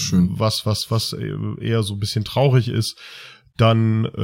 was, was, was äh, eher so ein bisschen traurig ist dann